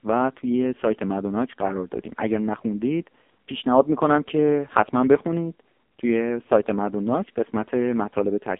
و توی سایت مدوناک قرار دادیم اگر نخوندید پیشنهاد میکنم که حتما بخونید توی سایت مدوناک قسمت مطالب